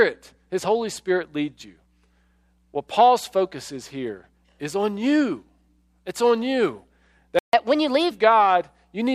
His Holy Spirit, lead you. What Paul's focus is here is on you. It's on you. That when you leave God, you need